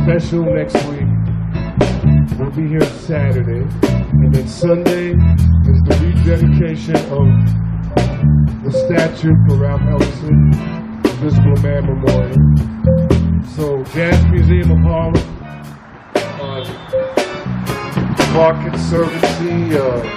special next week. We'll be here Saturday. And then Sunday is the rededication of the statue for Ralph Ellison, Invisible Man Memorial. So Jazz Museum of Harlem, uh, Park Conservancy, uh,